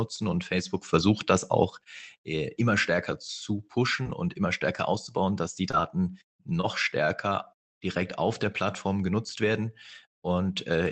nutzen und Facebook versucht das auch äh, immer stärker zu pushen und immer stärker auszubauen, dass die Daten noch stärker direkt auf der Plattform genutzt werden und äh,